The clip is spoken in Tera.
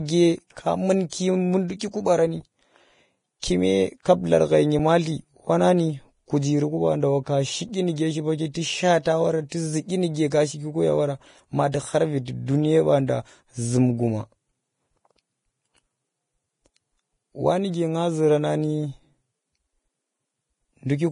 ka munki bu ndukiku baarani kumee kap, dlar ghai nymatli wanang ni ku̱jiri ku bannda wa ka shi dyi nu̱ke shipa tu shaata wora nu dyinuke ka shikikhar viti duniya baanda tu zum guma wa nuke nga zura na ni ndukiku